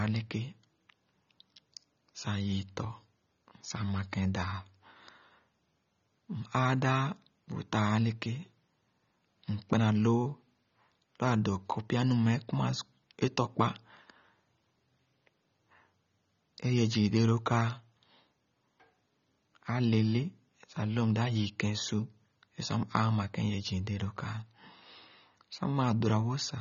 eleke sah yii tɔ sah makén dãã. M-ãã dãã bh taa-eleké, mkpenaloo lõ-a dõõ kɔr pya-nu meh kuma sc, é tɔkpa, é ye zii déé lõõ kaa, alele sag lu loo mdaáp yii kẽn sa é sor m-aa makẽn ye, zii déé loo kaa. Sor maa dora-wo sah,